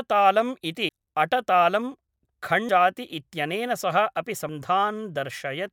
अटतालम् इति अटतालम् खण्डजाति इत्यनेन सह अपि सम्बन्धान् दर्शयति